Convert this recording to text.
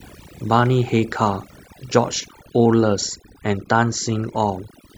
Bani Haykal George Oehlers and Tan Sin Aun